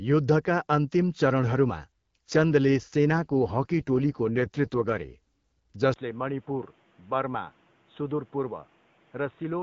युद्धका अन्तिम चरणहरूमा, चन्दले सेनाको हकी टोलीको नेतृत्व गरे, जसले मणिपुर, बर्मा, सुदूर पूर्व र सिलोनका